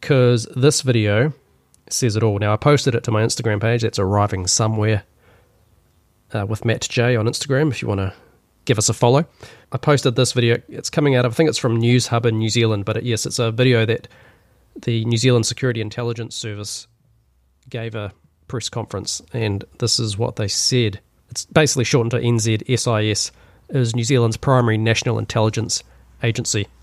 because this video says it all. Now, I posted it to my Instagram page, that's arriving somewhere uh, with Matt J on Instagram if you want to give us a follow. I posted this video. It's coming out of, I think it's from Newshub in New Zealand, but it, yes, it's a video that the New Zealand Security Intelligence Service gave a press conference, and this is what they said. It's basically shortened to NZSIS, is New Zealand's primary national intelligence agency,